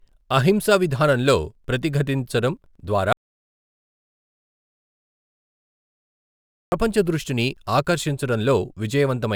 'అహింసా విధానంలో ప్రతిఘతించడం ద్వారా ప్రపంచ దృష్టిని ఆకర్షించడంలో విజయవంతమైంది.